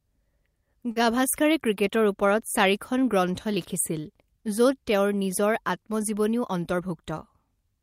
গাভাস্কাৰে ক্ৰিকেটৰ ওপৰত চাৰিখন গ্ৰন্থ লিখিছিল, য'ত তেওঁৰ নিজৰ আত্মজীৱনীও অন্তৰ্ভুক্ত।